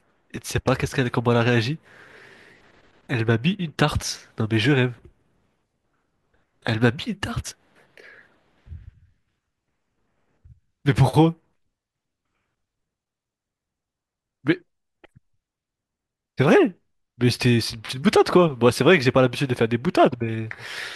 et tu sais pas qu'est-ce qu'elle, comment elle a réagi? Elle m'a mis une tarte. Non mais je rêve. Elle m'a mis une tarte. Mais pourquoi? Mais c'est vrai! Mais c'était c'est une petite boutade quoi! Bon, c'est vrai que j'ai pas l'habitude de faire des boutades, mais.